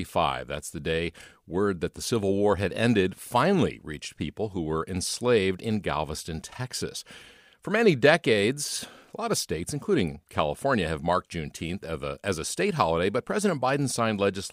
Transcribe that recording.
That's the day word that the Civil War had ended finally reached people who were enslaved in Galveston, Texas. For many decades, a lot of states, including California, have marked Juneteenth as a, as a state holiday, but President Biden signed legislation